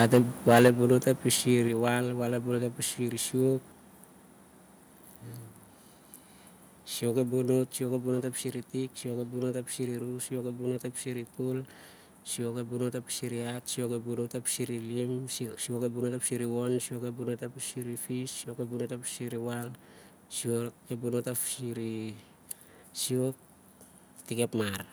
iwal ep- bono't arpisir iwal, iwal ep- bono't arpisir isiwo'k, isiwok ep- bono't isiwok ep- bono'st arpisir itik, isiwok ep- bono't arpisir iru, isiwok ep- bono't arpisir itol, isiwok ep- bono't arpisir ihat. Isiwok ep- bono't arpisir ilim, isi wo'k ep bono't arpisir iwon, isiwok ep- bono't arpisr ifis, isiwok ep- bono't arpisir iwal, isiwok ep- bono't arpisir isiwo'k, api itik ep mar